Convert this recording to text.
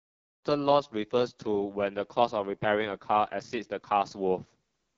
a total loss refers to when the cost of repairing a car exceeds the car's worth